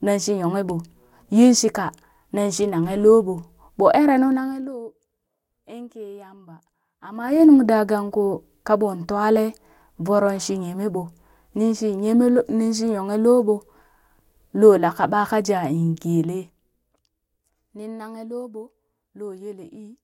hee ɓoo lul, yin shika nan shi nahe loo ɓoo boo eree nuu nahe loo in kii yamba amma yee nuŋ daa gang ka koo nin shi yohe looboo.